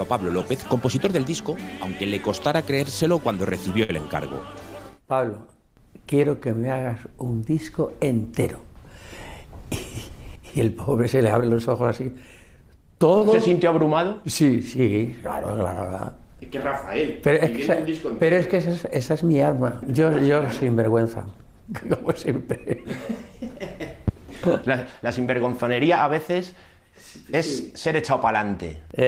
a Pablo López, compositor del disco, aunque le costara creérselo cuando recibió el encargo. Pablo, quiero que me hagas un disco entero. Y, el pobre se le abre los ojos así. Todo... ¿Se sintió abrumado? Sí, sí, claro, claro. Es que Rafael, pero es que, esa, pero es, que esa, es, mi arma. Yo, yo sin vergüenza. como siempre. La, sinvergonzonería a veces es ser echado para adelante.